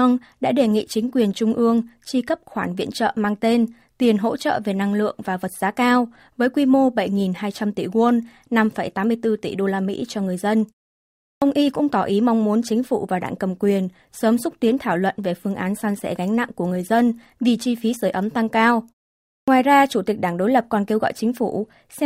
đã đề nghị chính quyền trung ương chi cấp khoản viện trợ mang tên tiền hỗ trợ về năng lượng và vật giá cao với quy mô 7.200 tỷ won, 5,84 tỷ đô la Mỹ cho người dân. Ông Y cũng tỏ ý mong muốn chính phủ và đảng cầm quyền sớm xúc tiến thảo luận về phương án san sẻ gánh nặng của người dân vì chi phí sưởi ấm tăng cao. Ngoài ra, Chủ tịch Đảng đối lập còn kêu gọi chính phủ xem